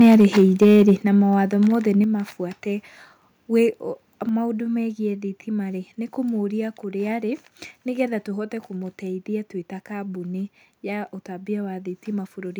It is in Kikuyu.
nĩarĩhĩire-rĩ na mawatho mothe nĩmabuate maũndũ megiĩ thitima-rĩ, nĩkũmũria kũrĩa arĩ nĩgetha tũhote kũmũteithia twĩ ta kambũni ya ũtambia wa thitima bũrũri-inĩ